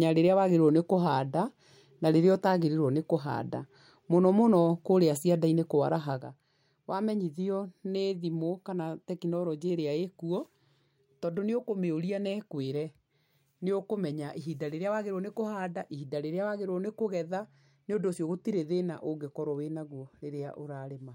rĩrĩa wagĩrĩirwo nĩ kũhanda na rĩrĩa ũtagĩrĩirwo nĩ kũhanda, mũno mũno kũrĩa cianda-inĩ kwarahaga, wamenyithio nĩ thimũ kana tekinoronjĩ ĩrĩa ĩkuo, tondũ nĩ ũkũmĩũria na ĩkwĩre, nĩ ũkũmenya ihinda rĩrĩa wagĩrĩirũo nĩ kũhanda, ihinda rĩrĩa wagĩrĩirwo nĩ kũgetha, nĩ ũndũ ũcio gũtirĩ thĩna ũngĩkorwo wĩnaguo rĩrĩa ũrarĩma.